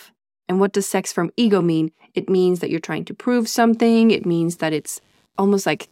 And what does sex from ego mean? It means that you're trying to prove something, it means that it's almost like